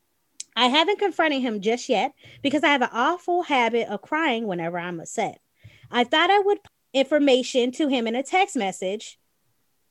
I haven't confronted him just yet because I have an awful habit of crying whenever I'm upset. I thought I would information to him in a text message.